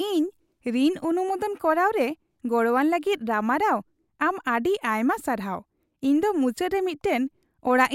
ᱤᱧ ᱨᱤᱱ ᱚᱱᱩᱢᱳᱫᱚᱱ ᱠᱚᱨᱟᱣ ᱨᱮ ᱜᱚᱲᱚᱣᱟᱹᱧ ᱞᱟᱹᱜᱤᱫ ᱨᱟᱢᱟᱨᱟᱣ ᱟᱢ ᱟᱹᱰᱤ ᱟᱭᱢᱟ ᱥᱟᱨᱦᱟᱣ ᱾ ᱤᱧ ᱫᱚ ᱢᱩᱪᱟᱹᱫᱨᱮ ᱢᱤᱫᱴᱟᱝ ᱚᱲᱟᱜᱤᱧ